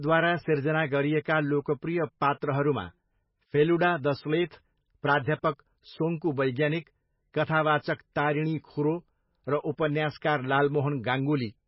रेद्वारा सिर्जना गरिएका लोकप्रिय पात्रहरूमा फेलुडा द स्लेथ, प्राध्यापक सोङ्कू वैज्ञानिक, कथावाचक तारिणी खुरो र उपन्यासकार लालमोहन गाङ्गुली